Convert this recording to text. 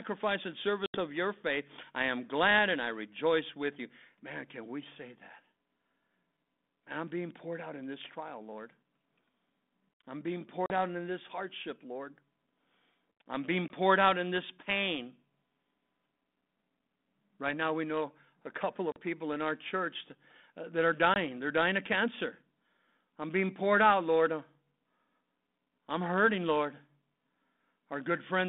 sacrifice and service of your faith, I am glad and I rejoice with you. Man, can we say that? Man, I'm being poured out in this trial, Lord. I'm being poured out in this hardship, Lord. I'm being poured out in this pain. Right now, we know a couple of people in our church uh, that are dying. They're dying of cancer. I'm being poured out, Lord. I'm hurting, Lord. Our good friend